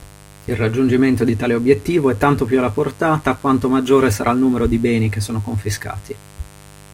Il raggiungimento di tale obiettivo è tanto più alla portata quanto maggiore sarà il numero di beni che sono confiscati.